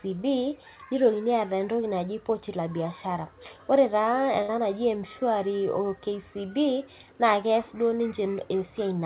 nitoki aata pochi la biashara ore taa ena naji mshwari o kcb na keas duo nche esiai